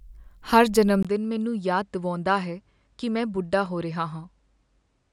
ਹਰ ਜਨਮ ਦਿਨ ਮੈਨੂੰ ਯਾਦ ਦਿਵਾਉਂਦਾ ਹੈ ਕੀ ਮੈਂ ਬੁੱਢਾ ਹੋ ਰਿਹਾ ਹਾਂ।